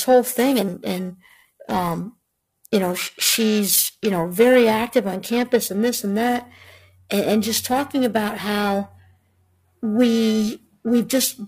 whole thing, and and um, you know, sh- she's, you know, very active on campus and this and that. And, and just talking about how we, we've just,